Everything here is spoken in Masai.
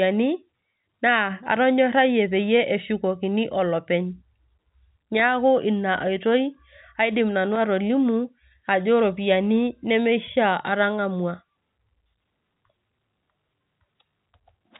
ropiyaiani, na atonyorrayie peyie eshukokini olopeny. Neeku ina oitoi aidim nanu atolimu, ajo iropiyiani nemeishaa atang'amua.